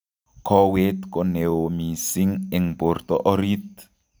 Koweet ko neoo mising' eng borto orit